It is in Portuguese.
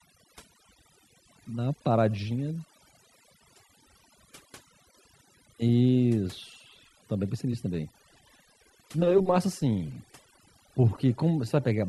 Na paradinha. Isso. Também pensei nisso também. Não, eu massa assim. Porque como você vai pegar a